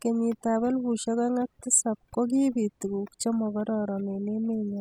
kenyitab elbushek aeng ak tisap kogibiit tuguk chemagororon eng emenyo